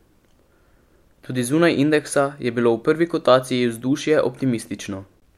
Tudi zunaj indeksa je bilo v prvi kotaciji vzdušje optimistično.